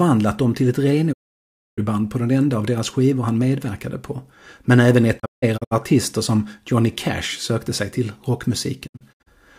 förvandlat dem till ett renodlat countryband på den enda av deras skivor han medverkade på. Men även etablerade artister som Johnny Cash sökte sig till rockmusiken.